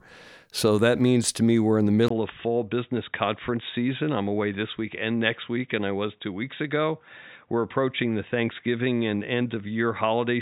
So that means to me we're in the middle of fall business conference season. I'm away this week and next week, and I was two weeks ago. We're approaching the Thanksgiving and end of year holiday